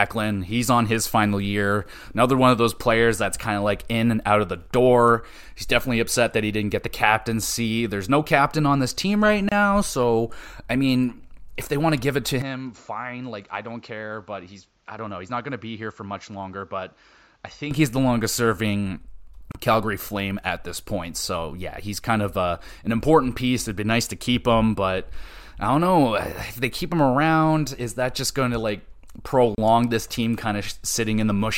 Backlund. He's on his final year. Another one of those players that's kind of like in and out of the door. He's definitely upset that he didn't get the captaincy. There's no captain on this team right now. So, I mean, if they want to give it to him, fine. Like, I don't care. But he's, I don't know. He's not going to be here for much longer. But I think he's the longest serving Calgary Flame at this point. So, yeah, he's kind of uh, an important piece. It'd be nice to keep him. But I don't know. If they keep him around, is that just going to like prolong this team kind of sitting in the mushy